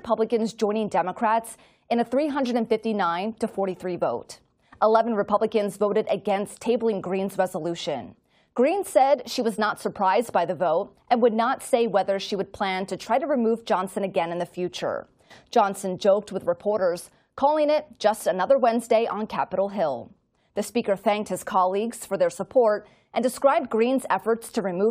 Republicans joining Democrats in a 359 to 43 vote. 11 Republicans voted against tabling Greene's resolution. Greene said she was not surprised by the vote and would not say whether she would plan to try to remove Johnson again in the future. Johnson joked with reporters calling it just another Wednesday on Capitol Hill. The speaker thanked his colleagues for their support and described Greene's efforts to remove